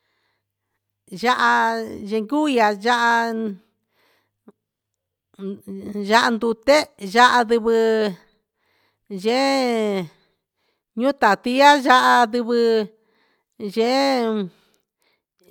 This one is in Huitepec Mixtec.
Yaha yenduia yaha ndute yaha ndivɨ yee etati yaha ndivɨ yee